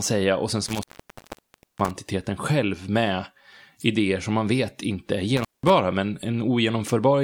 säga. Och sen så kvantiteten själv med idéer som man vet inte är genomförbara. Men en ogenomförbar